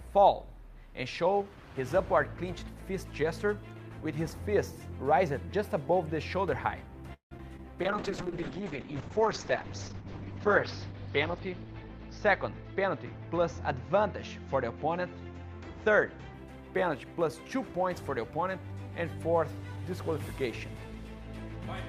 foul and show his upward clenched fist gesture with his fists raised just above the shoulder height. Penalties will be given in four steps. First, penalty. Second, penalty plus advantage for the opponent. Third, penalty plus two points for the opponent. And fourth, disqualification.